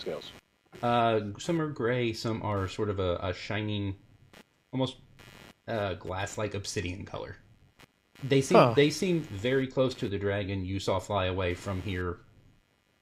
scales? Uh, some are gray, some are sort of a, a shining, almost uh, glass like obsidian color. They seem huh. they seem very close to the dragon you saw fly away from here